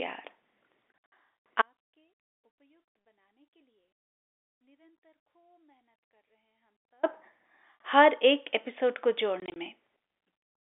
प्यार सब हर एक एपिसोड को जोड़ने में